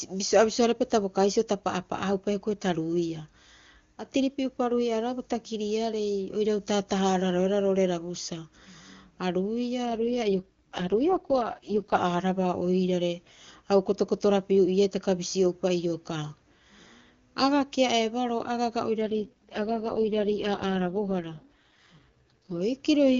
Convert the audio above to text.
a bisioe bisio pita bo kaisi'o ta pa'apa'ahupa hioko'i ta ruiia. A tiripi'upa ruiia roga'a bo takiriarei oirau tahataha- aararoehara roo'ore rabusaa. A ruiia a ruiia ioka, aruiia hioko'i ioka aaraba oirare, au kotokotorapiu'iia hitaka bisio'upa iokaa, agaa kea'eebaro, agaa aga oiraarei agaa agaa oiraarei aa'aarabohara. Boikiro